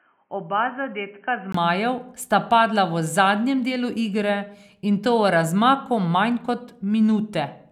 Oba zadetka zmajev sta padla v zadnjem delu igre in to v razmaku manj kot minute.